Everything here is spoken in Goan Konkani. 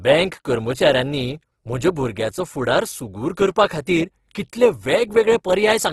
बँक कर्मचाऱ्यांनी म्हज्या भुरग्याचो फुडार सुगूर करपाखातीर कितले वेगवेगळे पर्याय